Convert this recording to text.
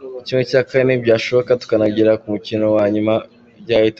¼ byashoboka tukanagera ku mukino wa nyuma byahita